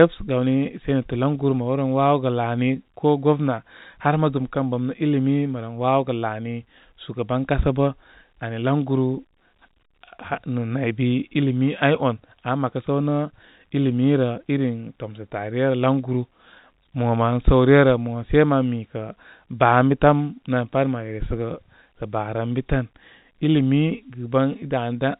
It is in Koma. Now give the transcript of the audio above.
reps, gawni senator, lanyguru mə rew ren wawogə laa ni. Ko govna. Har ma zum kə bə nə ilimi mə ren wawogə laani shugaban kasa bə. Ani layguru ha nə naybi ilimi áy on. Ama mə kə səw nə ilimi rə, irin tomsətə ar ryə rə languru mo mən səwre rə mosei mami kə baa ən bi tan. Namya pat mə re yesəgə sə baa rə ən bi tan. Ilimi gɨban i danədan